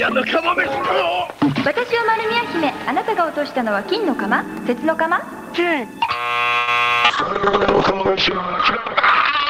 アの私を丸宮姫あなたが落としたのは金の釜鉄の釜金丸宮の釜飯は諦めて